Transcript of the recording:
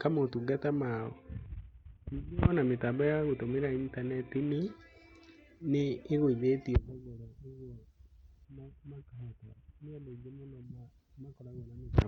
motungata mao. Ningĩ ona mĩtambo ya gũtũmira intaneti nĩ ĩgũithĩtio thogora koguo makahota, nĩ andũ aingĩ mũno makoragwo na mĩtambo